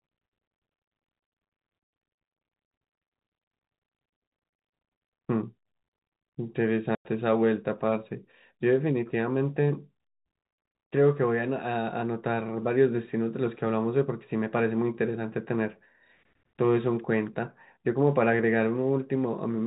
Mm, interesante esa vuelta, parce. Yo definitivamente. Creo que voy a, ana- a- a anotar varios destinos de los que hablamos hoy porque sí me parece muy interesante tener todo eso en cuenta. Yo como para agregar un último, a mí me